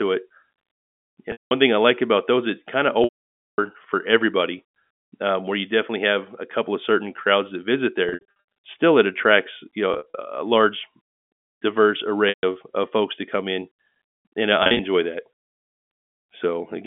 to it. You one thing I like about those, it kind of opens door for everybody, um, where you definitely have a couple of certain crowds that visit there. Still, it attracts, you know, a large diverse array of, of folks to come in. And I enjoy that. So again,